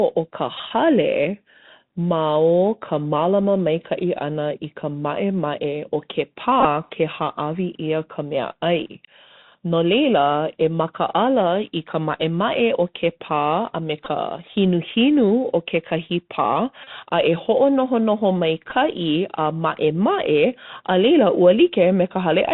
o ka hale ma o ka mālama maikaʻi ʻana o ka maʻemaʻe o ke pā ke hāʻawi ʻia ka meaʻai. No leila, e mālama i ka maʻemaʻe o ke pā a me ka hinuhinu o kekahi pā, a e hoʻonohonoho maikaʻi a maʻemaʻe, a leila ua like me ka hale